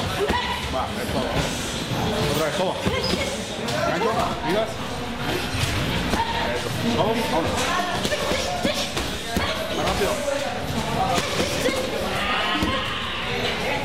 todo. Otra vez, todo. Tranquilo, vidas. Eso. Vamos, vamos. Más rápido.